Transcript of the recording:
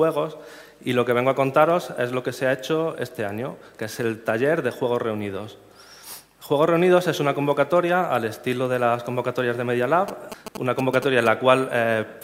videojuegos y lo que vengo a contaros es lo que se ha hecho este año, que es el taller de juegos reunidos. Juegos Reunidos es una convocatoria al estilo de las convocatorias de Media Lab, una convocatoria en la cual eh,